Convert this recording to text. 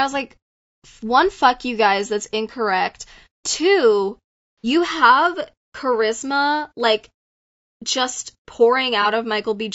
was like, one, fuck you guys, that's incorrect. Two, you have charisma like just pouring out of Michael B.